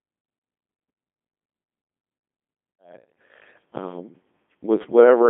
habitually get your schedule set, um, with whatever